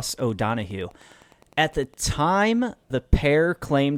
O'Donoghue. At the time, the pair claimed